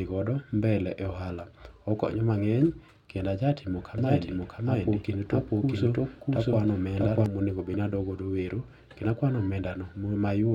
dhigodo mbele e ohala. Okonyo mang'eny kendo aja timo kamaendi apoge, tok uso takwano omenda mayudo